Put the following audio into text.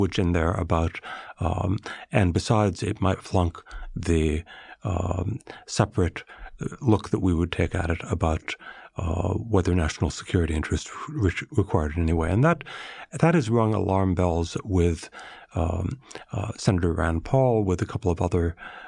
in there about, um, and besides, it might flunk the um, separate uh, look that we would take at it about uh, whether national security interests re- required in any way. And that, that has rung alarm bells with um, uh, Senator Rand Paul, with a couple of other